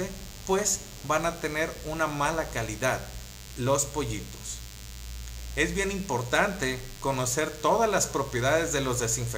pues van a tener una mala calidad los pollitos. Es bien importante conocer todas las propiedades de los